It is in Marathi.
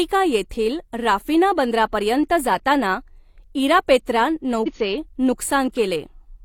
अट्टीका येथील राफिना बंदरापर्यंत जाताना 'इरापेत्रा' नौकेचे नुकसान केले.